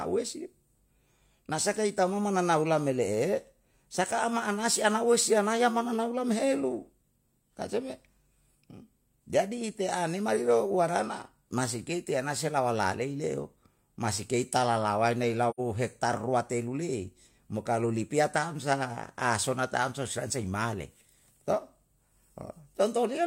anauwesi, nasaka itama manaulame le'e, saka ama anasi anauwesi anayama nana'ulam helu, ka seme? Jadi ite anema yuwo warana masike ite anase lawa lalei le'eo, masike italalawai ne ilau hektar rusa telu le'e, mo kalu lipia tam sa, asona tamson si an saimale, to? Contoh ulio